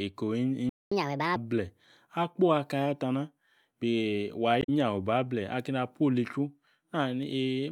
inyafe ba ple̱. Akpo aka ayata na wa inyafe oba ble. Akena apu olechu